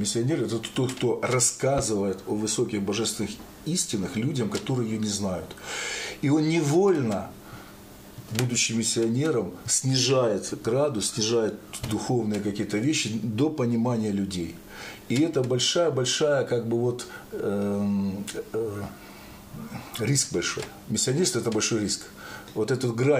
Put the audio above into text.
Миссионер – это тот, кто рассказывает о высоких божественных истинах людям, которые ее не знают. И он невольно, будучи миссионером, снижает градус, снижает духовные какие-то вещи до понимания людей. И это большая-большая как бы вот… Э, э, риск большой. Миссионерство – это большой риск. Вот эту грань